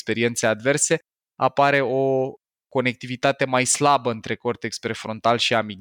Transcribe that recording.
experiențe adverse, apare o conectivitate mai slabă între cortex prefrontal și